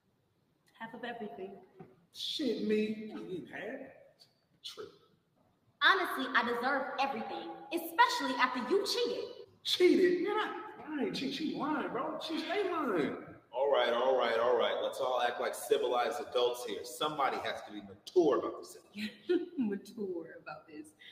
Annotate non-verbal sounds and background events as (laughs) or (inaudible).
half of everything. Shit, me. You half? True. Honestly, I deserve everything, especially after you cheated. Cheated? Man, I lying. She, she lying, bro. She stay lying. All right, all right, all right. Let's all act like civilized adults here. Somebody has to be mature about this (laughs) mature about this.